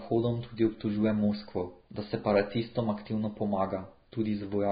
Zahodom tudi obtožuje Moskvo, da separatistom aktivno pomaga, tudi z